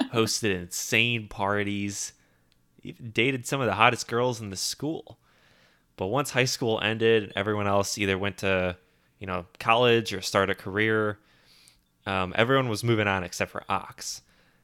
hosted insane parties, even dated some of the hottest girls in the school. But once high school ended, everyone else either went to, you know, college or start a career. Um, everyone was moving on except for Ox.